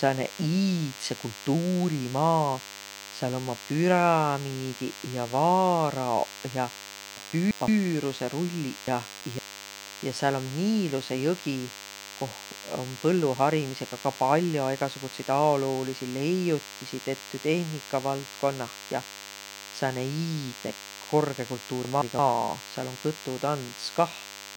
sääne iidse kultuuri maa. Sääl ommaq pürämiidiq ja vaaraoq ja papüürusõrulliq ja sääl om Niilusõ jägi, koh om põlluharimisõga ka pall'o egäsugutsit aoluuliidsi leiutiisi tettü tehniga valdkonnah ja. Sääne iidne korgõ kultuuriga maa. Sääl om kõtutands kah.